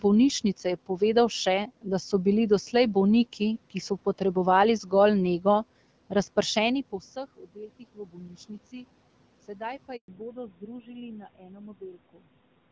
bolnišnice je povedal še, da so bili doslej bolniki, ki so potrebovali zgolj nego, razpršeni po vseh oddelkih v bolnišnici, sedaj pa bodo združili na enem oddelku.